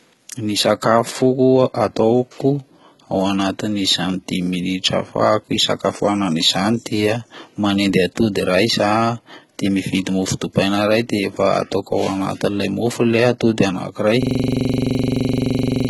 Ny sakafo ataoko ao anaty izany dimy minitra ahafahako hisakafohanana izany dia manendy atody iray zah, de mividy mofo dopaina iray, de efa ataoko ao anaty ny le mofo le atody anakiray